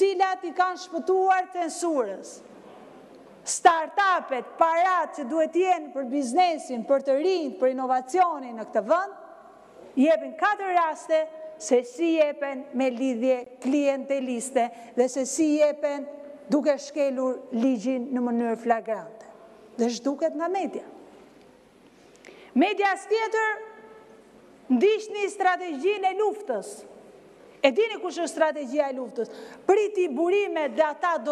cilat i kanë shpëtuar censurës. Startupet, parat që duhet jenë për biznesin, për të rinjë, për inovacionin në këtë vënd, jepin 4 raste se si jepen me lidhje klienteliste dhe se si jepen duke shkelur ligjin në mënyrë flagrante. Dhe shduket nga media. Medias tjetër, ndisht një strategjin e luftës. E dini kush është strategjia e luftës? Priti burime dhe ata do